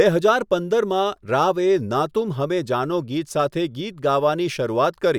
હજાર પંદરમાં, રાવે 'ના તુમ હમેં જાનો' ગીત સાથે ગીત ગાવાની શરૂઆત કરી.